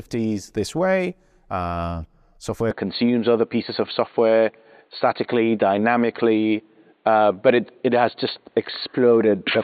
50s this way. Uh, software consumes other pieces of software statically, dynamically, uh, but it, it has just exploded